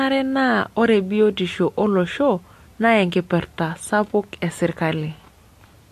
naa ore biotisho olosho naa enkipirta sapuk e serkali.